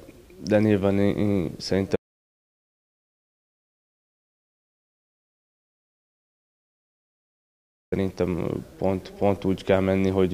de nyilván én, én szerintem Szerintem pont, pont úgy kell menni, hogy